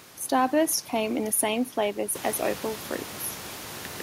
Starburst came in the same flavours as Opal Fruits.